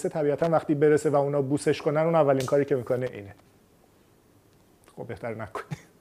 طبیعتا وقتی برسه و اونا بوسش کنن اون اولین کاری که میکنه اینه خب بهتر نکنی